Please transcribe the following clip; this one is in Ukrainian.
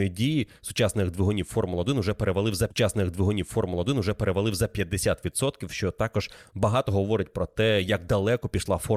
дії сучасних двигунів Формули 1 уже перевалив за 50%, що також багато говорить про те, як далеко пішла формула